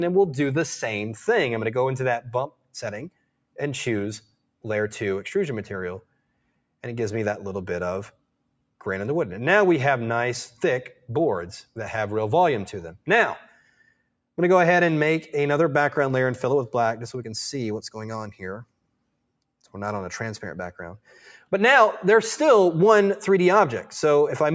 and we'll do the same thing. I'm gonna go into that bump setting and choose layer two extrusion material, and it gives me that little bit of grain in the wood. now we have nice thick boards that have real volume to them. Now, I'm gonna go ahead and make another background layer and fill it with black just so we can see what's going on here. So we're not on a transparent background. But now there's still one 3D object. So if I